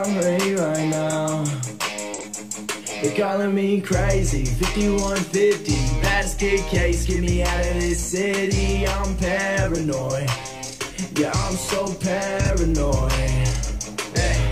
right now? They're calling me crazy. 5150 basket case, get me out of this city. I'm paranoid. Yeah, I'm so paranoid. Hey,